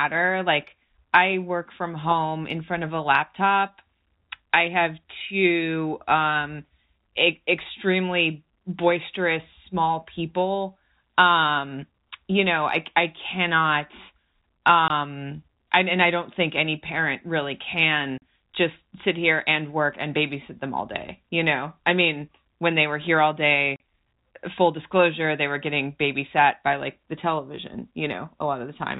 matter. Like, I work from home in front of a laptop I have two um, e- extremely boisterous small people. Um, you know, I I cannot, um, and I don't think any parent really can just sit here and work and babysit them all day. You know, I mean, when they were here all day, full disclosure, they were getting babysat by like the television, you know, a lot of the time,